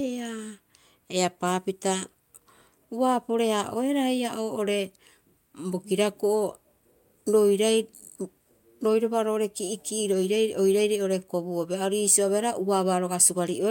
Epaapita uaha pore- haa'oehara haia o'ore bo kirako'o roiraba roo'ore ki'i'kii oiraire oo'ore kobuobe. A ori iisio abeehara uaba roga'a suari'oehara